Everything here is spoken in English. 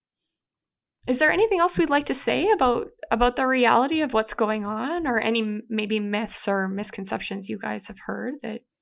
is there anything else we'd like to say about about the reality of what's going on or any maybe myths or misconceptions you guys have heard that